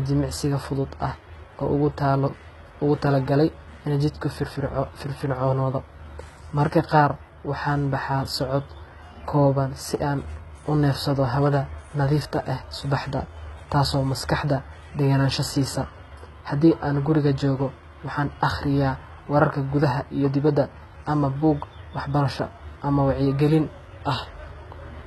jimicsi fudud ah oo aan ugu tala galay in jidhkaygu firfircoonaado. Mararka qaar waxaan baxaa socod kooban si aan u neefsado hawada nadiifta ah ee subaxda, taas oo maskaxda deganaansho siisa. Haddii aan guriga joogo, waxaan akhriyaa wararka gudaha iyo dibadda ama buug waxbarasho ama wacyigelin leh.